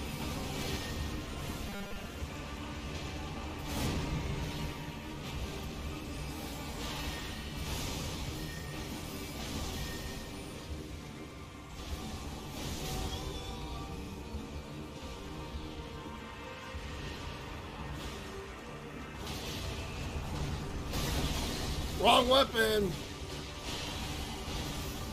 Wrong weapon!